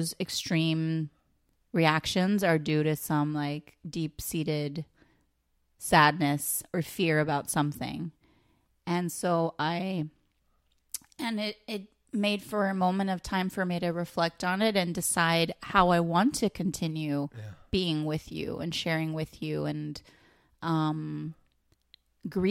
extreme reactions are due to some like deep seated sadness or fear about something. And so I, and it, it made for a moment of time for me to reflect on it and decide how I want to continue yeah. being with you and sharing with you and um,